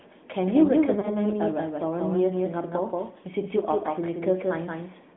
Can YOU recommend Me A Restaurant near Singapore Institute of Clinical Sciences